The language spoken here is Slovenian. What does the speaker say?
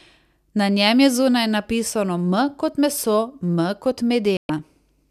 Na njem je zunaj napisano M kot meso, M kot Medena.